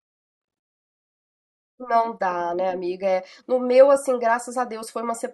Não dá, né, amiga? É, no meu, assim, graças a Deus, foi uma